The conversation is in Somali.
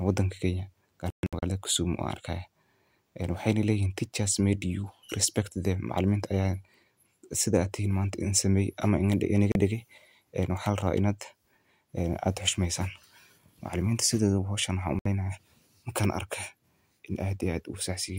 inuu wadan Kenya gaar ahaan magaalada Kisumu arkay. Wuxuuna helay in teachers made you respect them. Macalimiintu ayaa sidaa tahi maanta in samay ama in aan inaga dhigi. Wixii hal ra inaad adxush maysan. Maclimiintu sidoo kale waxaan u hamlayn in kan arkay in aadyaad u saaciyey